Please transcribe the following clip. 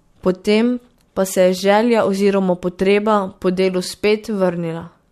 Potem pa se je želja oziroma potreba po delu spet vrnila.